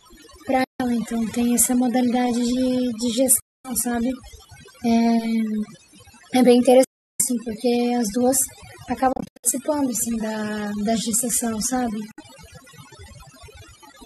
para ela. Então, tem essa modalidade de, de gestação, sabe? É, é bem interessante, assim, porque as duas acabam participando, assim, da, da gestação, sabe?